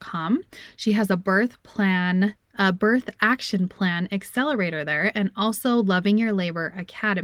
She has a birth plan, a birth action plan accelerator there, and also Loving Your Labor Academy.